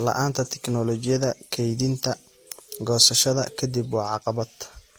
La'aanta tignoolajiyada kaydinta goosashada ka dib waa caqabad.